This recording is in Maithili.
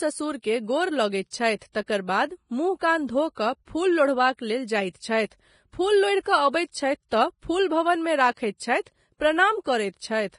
ससुर केँ गोर लगैत छथि तकर बाद मुँह कान धो कऽ फूल लोढ़बाक लेल जाइत छथि, फूल लोढ़ि कऽ अबैत छथि तँ फूल भवनमे रखैत छथि, प्रणाम करैत छथि।